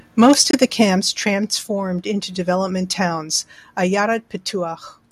Most of the camps transformed into Development Towns - "Ayarat Pitu'ach".